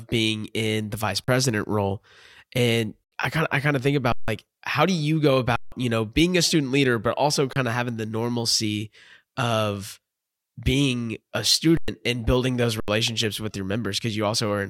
being in the vice president role and I kind of I kind of think about like how do you go about you know being a student leader, but also kind of having the normalcy of being a student and building those relationships with your members because you also are in